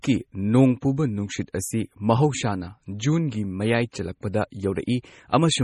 ꯅꯣꯡ ꯄꯨꯕ ꯅꯨꯡꯁꯤꯠ ꯑꯁꯤ ꯃꯍꯧꯁꯥꯅ ꯖꯨꯟꯒꯤ ꯃꯌꯥꯏ ꯆꯜꯂꯛꯄꯗ ꯌꯧꯔꯛꯏ ꯑꯃꯁꯨꯡ